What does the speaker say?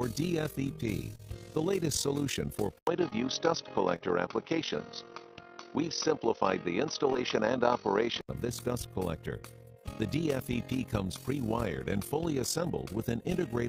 DFEP, the latest solution for point-of-use dust collector applications. We've simplified the installation and operation of this dust collector. The DFEP comes pre-wired and fully assembled with an integrated